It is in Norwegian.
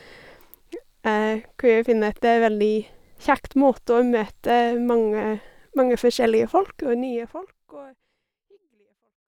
Hvor jeg finner at det er veldig kjekt måte å møte mange mange forskjellige folk, og nye folk, og hyggelige folk.